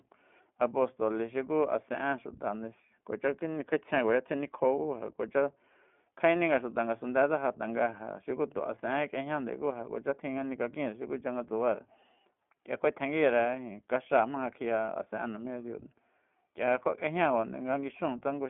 apostole xuku asen'e xutande kuacha tjinikja'etsjen kuacha tjinikjo ku ja kuacha kjaeni nga xuta ngasundetse ja tanga ja xuku tu asen'e kik'ejñande ku ja kuacha tjin nga nikakinre xukucha nga tsubare k'ia kjuae tenguire ijin kaxáa jmanga kjiya asen'e namíña diu k'ia kjua k'ejñákuande nga nguixúun tsa ngu